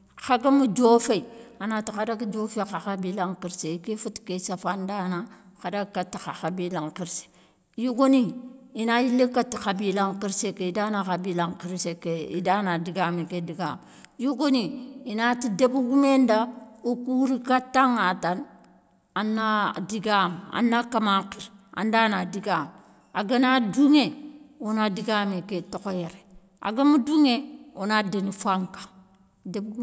Khagama dioffé, anati khadaga diofé kha khabila nkhirssé, iké féti ké safandanaŋa, khadaga kati kha khabila nkhirssé. Yogoni ina yilé kati khabila nkhirssé ké idana khabila nkhirsséké idana digamé ké digamou, yogoni inati débégoumé nda, okou ri katanŋa tane ana digamou, ana kama nkhiri, anda na digamou, agana dounŋé, ona digamé ké tokho yéré, agama dounŋé ona déni fanka, débégoumé